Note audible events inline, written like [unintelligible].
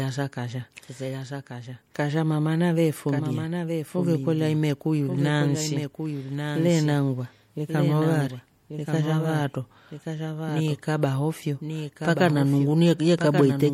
[unintelligible] kasha- kasha mama nave fumilia uvekolya imeku inaansi le nangwa likanywa wo wari likasha fo vaatro ni iakba hofyo mpaka na nungu ye kabwa iteke